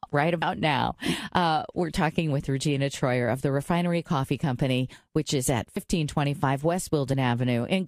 right about now. Uh, we're talking with Regina Troyer of the Refinery Coffee Company, which is at 1525 West Wilden Avenue in